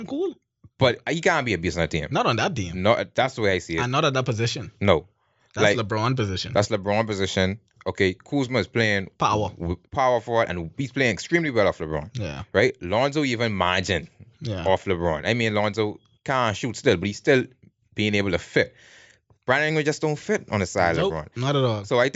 cool. But you can't be abusing that team. Not on that team. No, that's the way I see it. And not at that position. No. That's like, LeBron position. That's LeBron position. Okay, Kuzma is playing power, power forward, and he's playing extremely well off LeBron. Yeah, right. Lonzo even margin yeah. off LeBron. I mean, Lonzo can't shoot still, but he's still being able to fit. Brandon Ingram just don't fit on the side nope, of LeBron. Not at all. So I